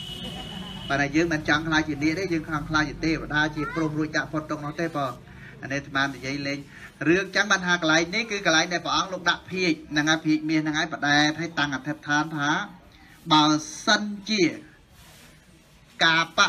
បើតែយើងមិនចង់ខ្លាចជានាគទេយើងខំខ្លាចជាទេវតាជាព្រមរួចដាក់ផុតទុកនោះទេបងអានេះស្មាននិយាយលេងរឿងចឹងបានថាកន្លែងនេះគឺកន្លែងដែលព្រះអង្គលោកដាក់ភៀកហ្នឹងហើយភៀកមាសហ្នឹងហើយបដែតឲ្យតាំងអធិដ្ឋានថាបើសិនជាការបដិ